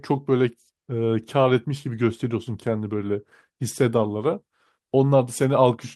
çok böyle e, kar etmiş gibi gösteriyorsun kendi böyle hissedarlara. Onlar da seni alkışlıyor,